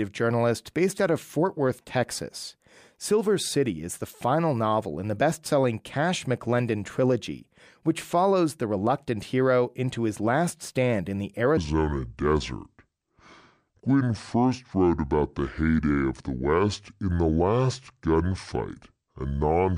journalist based out of Fort Worth, Texas. Silver City is the final novel in the best selling Cash McLendon trilogy, which follows the reluctant hero into his last stand in the Arizona desert. Guinn first wrote about the heyday of the West in The Last Gunfight, a